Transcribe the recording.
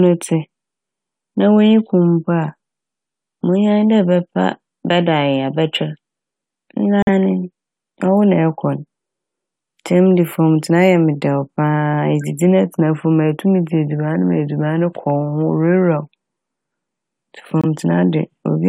no etse na w'enyi kom mpo a ma ohia anye dɛ ɛbɛpa- bɛda ayaya bɛtwer enaa nye n' ɔwo na ɛkɔ n'. Ntsi emi de famu tsena yɛ me dɛw paaaa edzidzi na ɛtsena famu a etum dzi edziban no ma edziban no kɔ wo ho owurawura wo ntsi famu tsena de obia